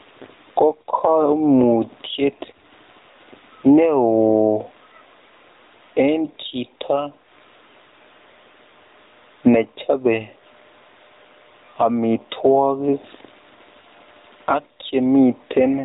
ko koimutiet ne oo en chito nechobe amitwogik ak chemiten